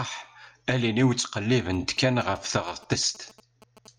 allen-iw ttqellibent kan ɣef teɣtest